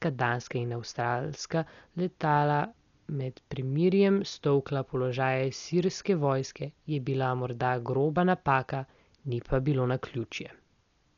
danska in avstralska letala med premirjem stolkla položaje sirske vojske, je bila morda groba napaka, ni pa bilo naključje.